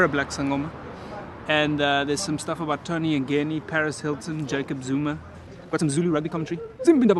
a black Sangoma. And uh, there's some stuff about Tony Yengeni, Paris Hilton, Jacob Zuma. Got some Zulu rugby commentary. Zimbindaba